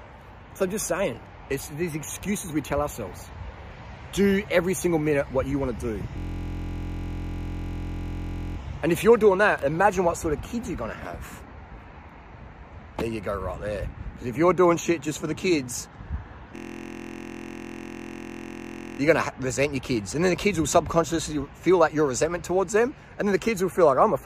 So I'm just saying, it's these excuses we tell ourselves. Do every single minute what you want to do. And if you're doing that, imagine what sort of kids you're going to have. There you go right there. Because if you're doing shit just for the kids, you're going to resent your kids. And then the kids will subconsciously feel like your resentment towards them. And then the kids will feel like, I'm a